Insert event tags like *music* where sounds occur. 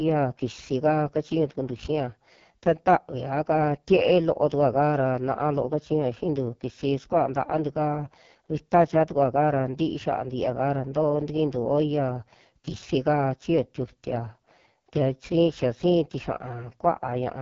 kisi'ka kachiñu tukuntu xiia, ta tavia'ka tie'e loo tukua ka ra na'a loo kachiñua xintu, kisi skua nta'antu ka vita chaa tukua'ka ra ntii xiaa ntiia kaa ra nto *unintelligible* tikintu olla, kisi kaa chiyo tiutia tia sin, xa sii tixiaa kua'a ña'a